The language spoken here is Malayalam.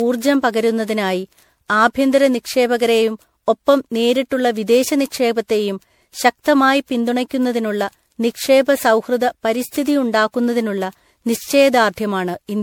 ഊർജ്ജം പകരുന്നതിനായി ആഭ്യന്തര നിക്ഷേപകരെയും ഒപ്പം നേരിട്ടുള്ള വിദേശ നിക്ഷേപത്തേയൂം ശക്തമായി പിന്തുണയ്ക്കുന്നതിനുള്ള നിക്ഷേപസൗഹൃദ പരിസ്ഥിതിയുണ്ടാക്കുന്നതിനുള്ള നിശ്ചയദാർഢ്യമാണ്